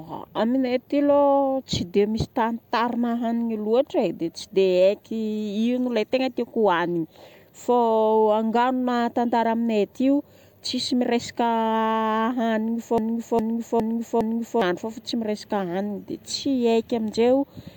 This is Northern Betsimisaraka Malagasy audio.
Aminay aty aloha tsy dia misy tantarana hanigny loatra e. Dia tsy dia haiky ino ilay tegna tiako hohanigny. Fô angano na tantara aminay aty io, tsisy miresaka hanigny fô andavanandro fa efa tsy miresaka hanigny dia tsy haiky amin'izay